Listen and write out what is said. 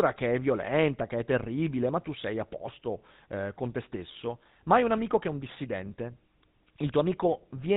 che è violenta, che è terribile, ma tu sei a posto eh, con te stesso, ma hai un amico che è un dissidente. Il tuo amico viene